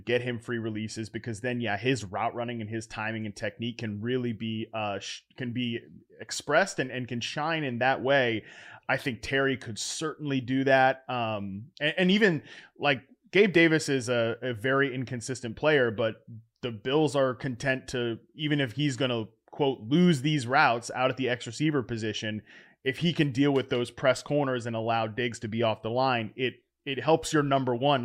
get him free releases because then yeah his route running and his timing and technique can really be uh sh- can be expressed and, and can shine in that way i think terry could certainly do that um and, and even like gabe davis is a, a very inconsistent player but the bills are content to even if he's going to quote lose these routes out at the x receiver position if he can deal with those press corners and allow diggs to be off the line it it helps your number one.